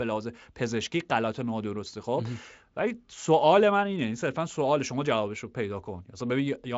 لحاظ پزشکی غلط نادرسته خب ولی سوال من اینه این یعنی صرفا سوال شما جوابش رو پیدا کن اصلا یا